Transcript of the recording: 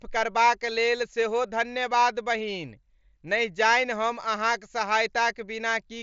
करबाक लेल सेहो धन्यवाद, बहिन। न जाने हम अहाँक सहायताक बिना की